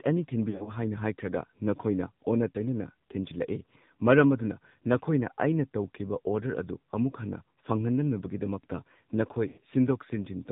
ꯑꯅꯤ ꯊꯤꯟꯕꯤꯔꯛꯎ ꯍꯥꯏꯅ ꯍꯥꯏꯈ꯭ꯔꯒ ꯅꯈꯣꯏꯅ ꯑꯣꯟꯅ ꯇꯩꯅꯅ ꯊꯤꯟꯖꯜꯂꯛꯑꯦ꯫ ꯃꯔꯝ ꯑꯗꯨꯅ ꯅꯈꯣꯏꯅ ꯑꯩꯅ ꯇꯧꯈꯤꯕ ꯑꯣꯔꯗꯔ ꯑꯗꯣ ꯑꯃꯨꯛ ꯍꯟꯅ ꯐꯪꯍꯟꯅꯕꯒꯤꯗꯃꯛꯇ ꯅꯈꯣꯏ ꯁꯤꯟꯗꯣꯛ ꯁꯤꯟꯖꯤꯟ